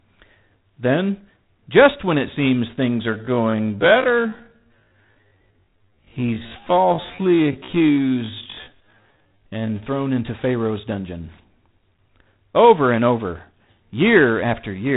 Then just when it seems things are going better, he's falsely accused and thrown into Pharaoh's dungeon. Over and over, year after